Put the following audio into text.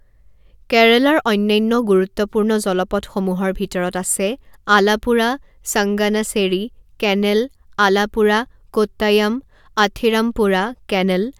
কেৰালাৰ অন্যান্য গুৰুত্বপূৰ্ণ জলপথসমূহৰ ভিতৰত আছে আলাপুড়া চাংগানাছেৰী কেনেল আলাপুড়া কোট্টায়াম আথিৰাম্পুড়া কেনেল